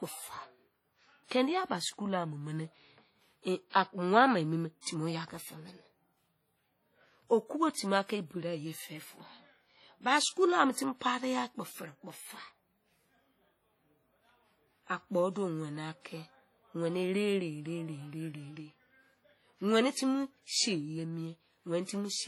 kpo fa keni yan ba schoola mu mene, wan ma emi timi oyah kefe mene, okubo timi ake bra yefe fu ai, ba schoola mu timi pai de yan kpo fere kpo fa. Akpo do wene ake wene a rerererere wene timi sei ye wene timi sei